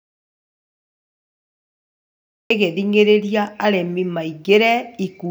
ĩkĩthingĩrĩrĩa arĩmi maingĩre ĩkundi